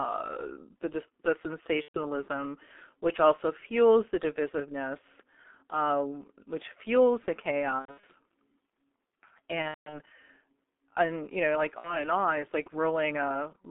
uh, the the sensationalism, which also fuels the divisiveness uh, which fuels the chaos. And and you know like and on it's like rolling a